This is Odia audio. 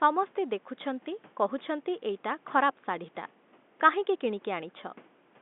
ସମସ୍ତେ ଦେଖୁଛନ୍ତି, କହୁଛନ୍ତି ଏଇଟା ଖରାପ ଶାଢ଼ୀଟା ! କାହିଁକି କିଣିକି ଆଣିଛ !